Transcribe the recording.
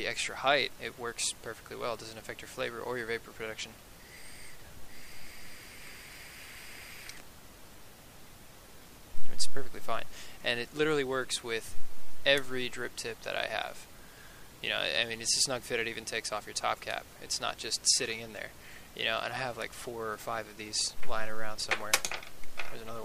the extra height, it works perfectly well. It doesn't affect your flavor or your vapor production. It's perfectly fine. And it literally works with every drip tip that I have. You know, I mean, it's just not fit. It even takes off your top cap. It's not just sitting in there. You know, and I have like four or five of these lying around somewhere. There's another